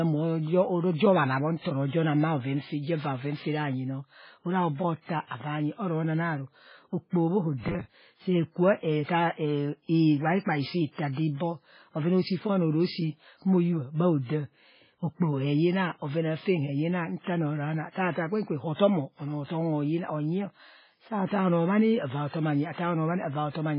mo jo bhana bho, ora hobe tu oro nana ru. Okpoho bho daa se ku bho taa ikpakpa isi taa do ibho, bhoven aoshi onoo mo yubha bhohaoda, okpoha heyina afan heyina hotom bhohaoda, saa taa enoo khanii ava hotom onyio, ataa onoo bhanii ova hotem onyie